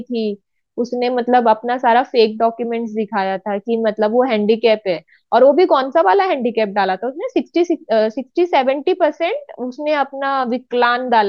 थी उसने मतलब अपना सारा फेक डॉक्यूमेंट्स दिखाया था कि मतलब वो हैंडीकैप है और वो भी कौन सा वाला हैंडीकैप डाला था उसने सिक्सटी सिक्सटी सेवेंटी परसेंट उसने अपना विकलांग डाला